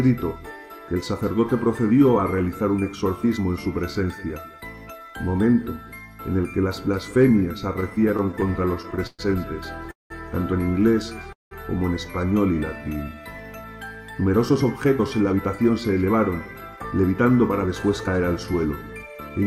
escrito que el sacerdote procedió a realizar un exorcismo en su presencia, momento en el que las blasfemias arreciaron contra los presentes, tanto en inglés como en español y latín. Numerosos objetos en la habitación se elevaron, levitando para después caer al suelo, e